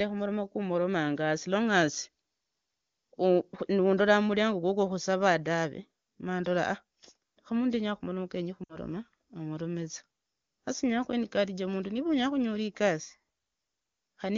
khumoloma gumoromanye as longas nundola khumuriango gwefwo khusavaa tawe, maandola ahah munduyu neenya khumoloma ye amolameza. Sasa nyala khuencourage mundu niva unyala khunyoka igasi, khari